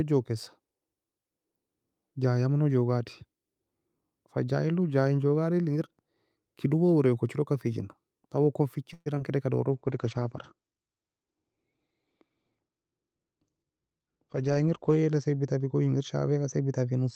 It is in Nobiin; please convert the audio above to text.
jokesi jay mano jogadi, fa jay lo jay jogadi engir kid owe wer wer kochi ela uka fejena taueo kon fichira kedeka doro kedeka shafra fa jay engir koye ela ثبت fe koye engir shabiela ثبت fe نص